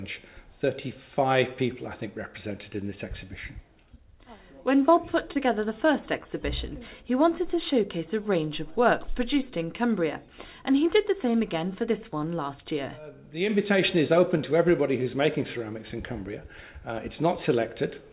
35 people, I think, represented in this exhibition. When Bob put together the first exhibition, he wanted to showcase a range of works produced in Cumbria, and he did the same again for this one last year. Uh, the invitation is open to everybody who's making ceramics in Cumbria. Uh, it's not selected,